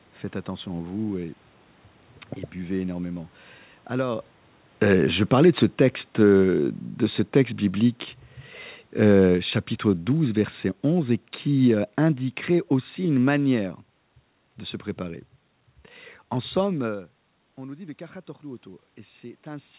Faites attention à vous et, buvez énormément. Alors, je parlais de ce texte, de ce texte biblique chapitre 12, verset 11, et qui indiquerait aussi une manière de se préparer. En somme, on nous dit et c'est ainsi